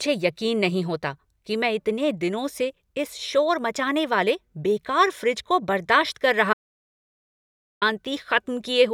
यकीन नहीं होता कि मैं इतने दिनों से इस शोर मचाने वाले, बेकार फ्रिज को बर्दाश्त कर रहा शांति खत्म किए